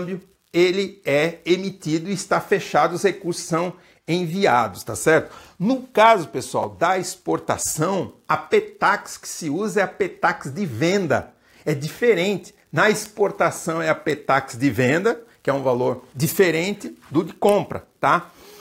ele é emitido e está fechado, os recursos são enviados, tá certo? No caso, pessoal, da exportação, a PETAX que se usa é a PETAX de venda. É diferente. Na exportação é a PETAX de venda, que é um valor diferente do de compra, tá?